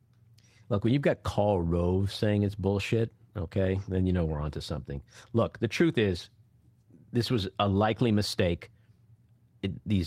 Look, when you've got Karl Rove saying it's bullshit, okay, then you know we're onto something. Look, the truth is, this was a likely mistake. It, these